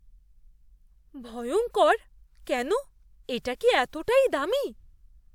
ভয়ঙ্কর? কেন? এটা কি এতই দামী?